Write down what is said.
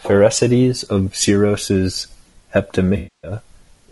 Pherecydes of Syros's "Heptamychia" is